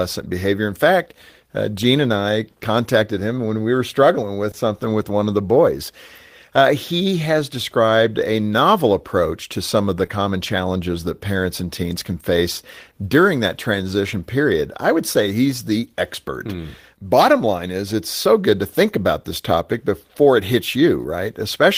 behavior. In fact, uh, Jean and I contacted him when we were struggling with something with one of the boys. Uh, he has described a novel approach to some of the common challenges that parents and teens can face during that transition period. I would say he's the expert. Mm bottom line is it's so good to think about this topic before it hits you, right? Especially